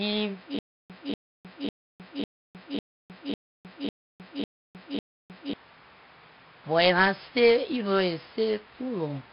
in- but it nah stay, ehn you know- it stayed too long.